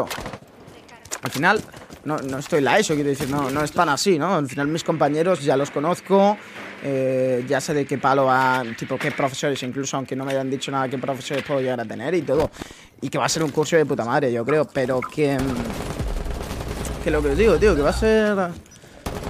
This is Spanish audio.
Al final, no, no estoy la ESO, quiero decir, no, no es tan así, ¿no? Al final mis compañeros ya los conozco eh, ya sé de qué palo va, tipo qué profesores, incluso aunque no me hayan dicho nada, qué profesores puedo llegar a tener y todo. Y que va a ser un curso de puta madre, yo creo, pero que... Que lo que os digo, tío, que va a ser...